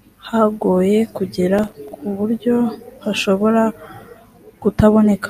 hagoye kugera ku buryo hashobora kutaboneka